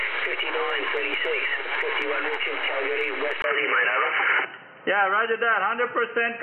5936, 51 Richard, Kalgoorlie, West Aussie, mate, over. Yeah, roger that. 100%